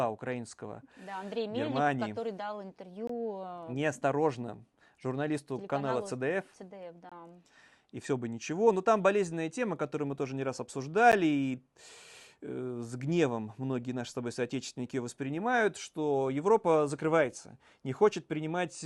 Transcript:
украинского. Да, Андрей Германии. который дал интервью... Э, Неосторожно журналисту канала ЦДФ. ЦДФ, да. И все бы ничего. Но там болезненная тема, которую мы тоже не раз обсуждали. И э, с гневом многие наши с тобой соотечественники воспринимают, что Европа закрывается, не хочет принимать